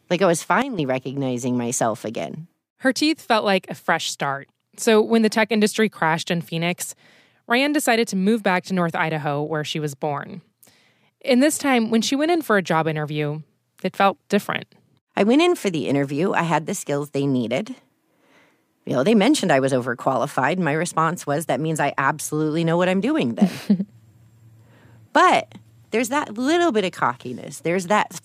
Like I was finally recognizing myself again. Her teeth felt like a fresh start. So when the tech industry crashed in Phoenix, Ryanne decided to move back to North Idaho, where she was born. And this time, when she went in for a job interview, it felt different. I went in for the interview. I had the skills they needed you know, they mentioned I was overqualified. My response was, that means I absolutely know what I'm doing then. but there's that little bit of cockiness. There's that